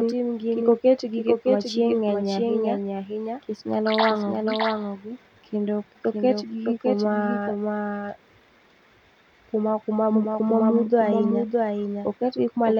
otim gini, kik oket gigi kuma chieng' ng'enye ahinya nikech nyalo wang'o gi kendo oket gigo ma ,kuma, kuma mudho ahinya,